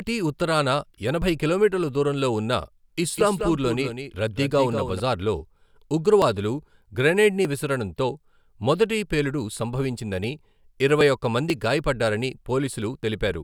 ఉత్తరాన ఎనభై కిలోమీటర్ల దూరంలో ఉన్న ఇస్లాంపూర్లోని రద్దీగా ఉన్న బజార్లో, ఉగ్రవాదులు గ్రెనేడ్ని విసరడంతో మొదటి పేలుడు సంభవించిందని, ఇరవై ఒక్క మంది గాయపడ్డారని పోలీసులు తెలిపారు.